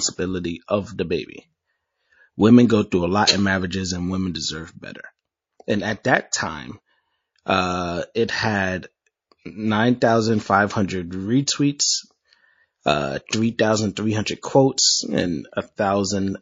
responsibility of the baby. Women go through a lot in marriages and women deserve better. And at that time, uh, it had 9,500 retweets, uh, 3,300 quotes, and